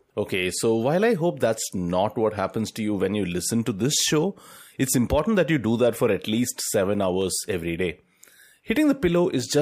Okay, so while I hope that's not what happens to you when you listen to this show, it's important that you do that for at least 7 hours every day. Hitting the pillow is just